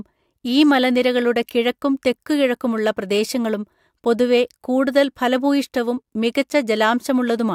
ഈ മലനിരകളുടെ കിഴക്കും തെക്കുകിഴക്കുമുള്ള പ്രദേശങ്ങളും പൊതുവെ കൂടുതൽ ഫലഭൂയിഷ്ഠവും മികച്ച ജലാംശമുള്ളതുമാണ്.